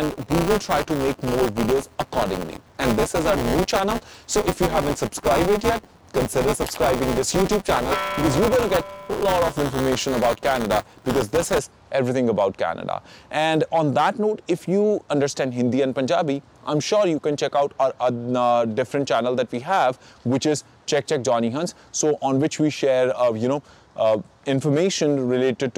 we will try to make more videos accordingly. And this is our new channel. So if you haven't subscribed yet, consider subscribing this YouTube channel because you're going to get a lot of information about Canada because this is everything about Canada. And on that note, if you understand Hindi and Punjabi, I'm sure you can check out our uh, different channel that we have, which is Check Check Johnny Hunts. So on which we share, uh, you know, uh, information related